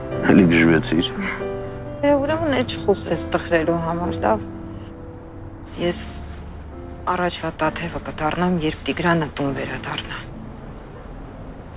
Հելի գժվեցիր։ Է, ուրեմն էջ խոս ես տխրելու համար, լավ։ Ես առաջվա տաթևը կդառնամ, երբ Տիգրանը տուն վերադառնա։